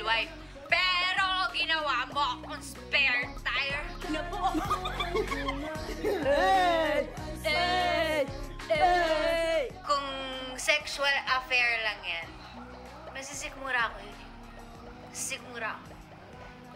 wife. Pero ginawa mo akong spare tire. Napo! sexual affair lang yan. Masisikmura ako yun. Sikmura ako.